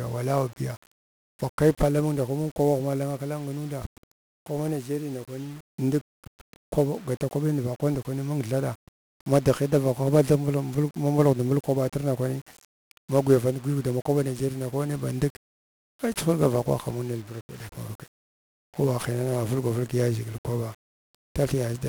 walawbiya bakai palla amugh ndalwa kwabagh lanak lang nuda kwa ma nageri ndakwani nduk mung thaɗag ma dihya dig da vakwahin ma thugha ma ma mulghda mulg kwaɓatr ndakwani ma ghiyavant gwig da ma kwaɓa nageri ndakwai banadukka ai chuhurga vakwah kam mang naalbank ba ɗek havakai ko ba hinana vulgwa vulg yaʒhigila kwaɓa twith ya yada